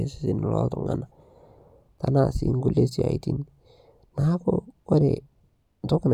e sesen loo ltung'ana. Tana sii nkulee siati naaku kore ntokii